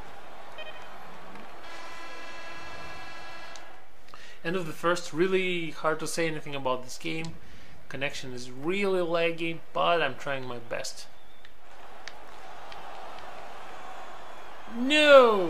End of the first, really hard to say anything about this game. Connection is really laggy, but I'm trying my best. No!